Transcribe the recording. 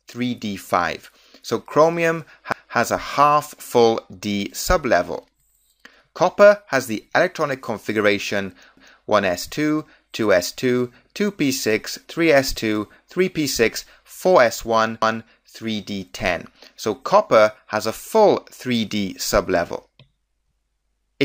3d5. So chromium has a half full d sublevel. Copper has the electronic configuration 1s2, 2s2, 2p6, 3s2, 3p6, 4s1, 3d10. So copper has a full 3d sublevel.